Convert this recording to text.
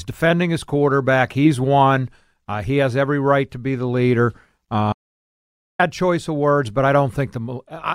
defending his quarterback, he's won. Uh, he has every right to be the leader. Uh, bad choice of words, but I don't think the